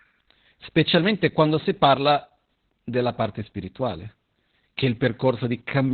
Specialmente quando si parla della parte spirituale, che è il percorso di